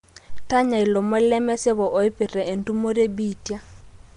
tanya ilomon lemesipa ooipirta entumoto ebiitia